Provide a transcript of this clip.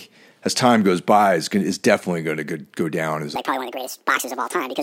as time goes by, is, is definitely going to go down as like probably one of the greatest boxers of all time because